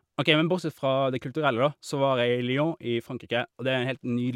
OK, men bortsett fra det kulturelle, da, så var jeg i Lyon i Frankrike, og det er en helt nydelig